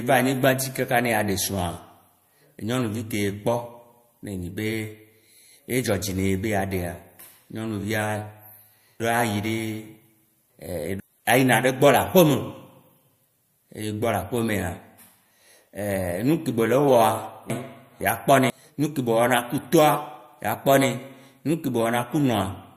anyigba dzi kaka ne ya ɖe srɔ̃a, nyɔnuvi ke ekpɔ be edzɔdzi ne ye be yeaɖea, nyɔnuvia, eɖo la yi ɖe, ayina ɖe egbɔ le aƒeme, ne yi egbɔ le aƒemea, nuke be le wɔa, ya kpɔnɛ nuke be wɔna ku tɔa ya kpɔnɛ, nuke be wɔna ku nɔa